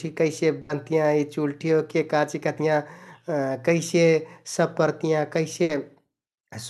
कैसे बँधतियाँ, यि चुल्ठि ओहके काचिकहतियाँ कैसे सपरतियाँ, कैसे